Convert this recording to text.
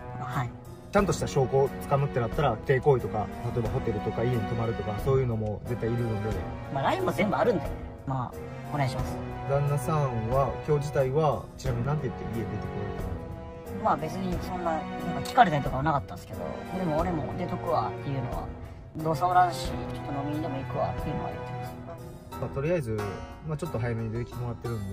はいちゃんとした証拠をつかむってなったら低行為とか例えばホテルとか家に泊まるとかそういうのも絶対いるのでまあラインも全部あるんだよまあお願いします旦那さんは今日自体はちなみに何て言って家出てくれたのまあ別にそんななんか聞かれたりとかはなかったんですけどでも俺も出とくわっていうのはどうせおらんしちょっと飲みにでも行くわっていうのは言ってますまあ、とりあえず、まあ、ちょっと早めに出てきてもらってるん